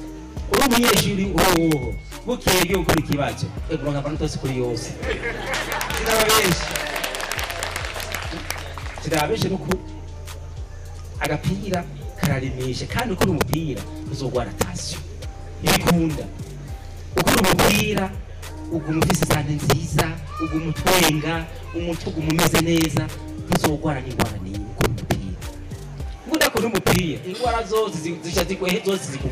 uri umunyeshuri hoho bukeye gukora ikibazo eguronka amanota si kuri yose sinababeshye sinababeshye n'ukuri agapira kararimisha kandi ukora umupira uzogwara tasiyo ntibikunda ukora umupira uguma ufite isante nziza uguma utwenga umuco uguma umeze neza ntuzogwara n'indwara niyo ukora umupira ngo udakora umupira indwara zose zica zigoye zose